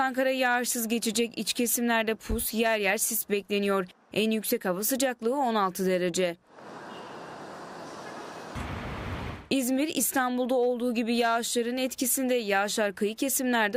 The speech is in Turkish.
Ankara yağışsız geçecek iç kesimlerde pus yer yer sis bekleniyor. En yüksek hava sıcaklığı 16 derece. İzmir, İstanbul'da olduğu gibi yağışların etkisinde yağışlar kıyı kesimlerde